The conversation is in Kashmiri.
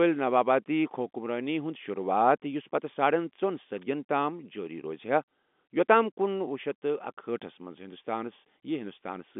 نوآبادیٲتی حکمرٲنی ہُنٛد شروٗعات یُس پتہٕ ساڑن ژۄن صٔدین تام جٲری روزِہاو، یوٚتام کُنوُہ شیتھ تہٕ اکہأٹھس منٛز ہندوستانس یہِ ہندوستانس